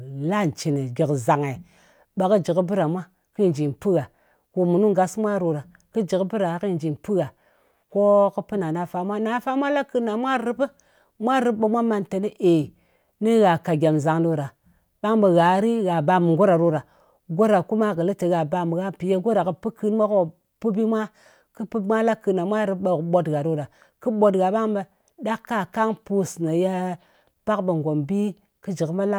La cɨne, gyìk zange, ɓe kɨ jɨ kɨ bɨ ɗa mwa, kyi jì pɨ gha. Ko munu ngasmwa ɗo ɗa. Kɨ jɨ kɨ ɗa, ko nyɨ jì pɨ gha, ko kɨ pɨn nana fa mwa, nana fa mwa la kɨn ɗa mwa rɨp, mwa rɨp ɓe mwa man teni, eyi, ni gha ka gyemzang ɗo ɗa. Bang ɓe ghari, gha bar mɨ go ɗa ɗo ɗa. Go ɗa, kuma kɨ lɨ te gha ba mɨ gha. Mpì ye go ɗa kɨ pɨ kɨn mwa, ko kɨ pi bi mwa. Mwa la kɨn ɗa mwa rɨp, ɓe kɨ ɓot gha ɗo ɗa. Kɨ ɓot gha ɓang ɓe ɗak ka kang pu ne ye, ye pak ɓe ngombi kɨ jɨ kɨ me la